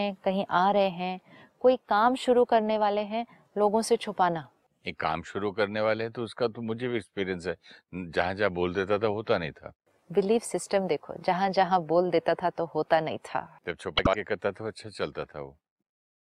हैं कहीं आ रहे हैं कोई काम शुरू करने वाले हैं लोगों से छुपाना एक काम शुरू करने वाले हैं तो उसका तो मुझे भी एक्सपीरियंस है जहाँ जहाँ बोल देता था होता नहीं था बिलीफ सिस्टम देखो जहाँ जहाँ बोल देता था तो होता नहीं था जब छुपा के करता था तो अच्छा चलता था वो